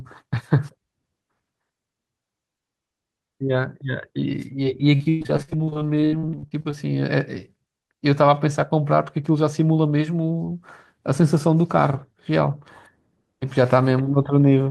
Yeah, yeah. E, e, e aquilo já simula mesmo, tipo assim, é- é- eu estava a pensar comprar porque aquilo já simula mesmo a sensação do carro real. Tipo, já está mesmo noutro nível.